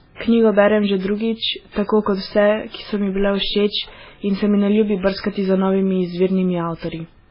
Knjigo berem že drugič, tako kot vse, ki so mi všeč, in se mi ne ljubi brskati za novimi izvirnimi avtorji.